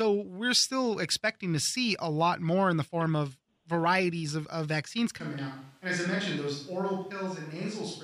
So we're still expecting to see a lot more in the form of varieties of, of vaccines coming out. And as I mentioned, those oral pills and nasal sprays